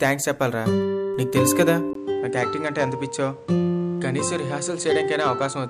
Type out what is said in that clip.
thanks చెప్పాలరా నీకు తెలుసు కదా నాకు యాక్టింగ్ అంటే ఎంత పిచ్చో కనీసం రిహార్సల్ చేయడానికైనా అవకాశం